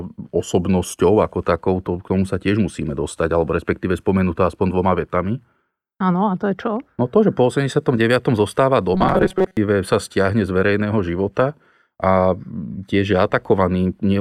osobnosťou ako takou, to, k tomu sa tiež musíme dostať, alebo respektíve spomenutá aspoň dvoma vetami. Áno, a to je čo? No to, že po 89. zostáva doma, respektíve sa stiahne z verejného života a tiež je atakovaný